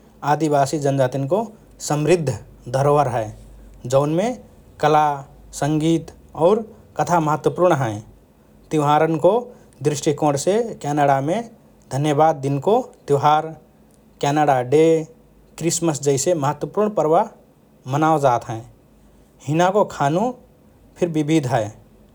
आदिवासी जनजातिन्को समृद्ध धरोहर हए, जौनमे कला, संगीत और कथा महत्वपूर्ण हएँ । त्युहारनको दृष्टिकोणसे क्यानडामे धन्यवाद दिनको त्युहार, क्यानडा डे, क्रिसमस जैसे महत्वपूर्ण पर्व मनाओ जात हएँ । हिनाको खानु फिर विविध हए ।